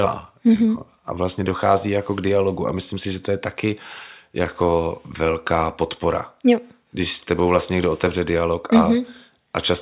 dělá. Hmm. Jako, a vlastně dochází jako k dialogu a myslím si, že to je taky jako velká podpora. Jo. Když s tebou vlastně někdo otevře dialog a, hmm. a